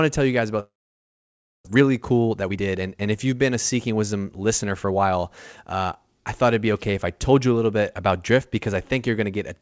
to tell you guys about really cool that we did. And, and if you've been a Seeking Wisdom listener for a while, uh, I thought it'd be okay if I told you a little bit about Drift because I think you're going to get a